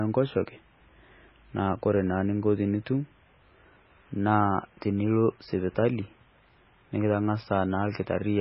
Enkoshoke, naa kore naa ening'o tenitum naa tening'as alo sipitali mikitang'asa naa olkitarri